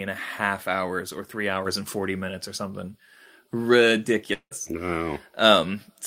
and a half hours, or three hours and forty minutes, or something ridiculous. Wow. Um,